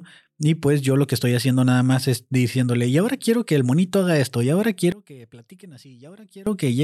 y pues yo lo que estoy haciendo nada más es diciéndole, y ahora quiero que el monito haga esto, y ahora quiero que platiquen así, y ahora quiero que